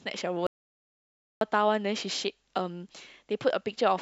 snatch a role Avatar one then she shade um they put a picture of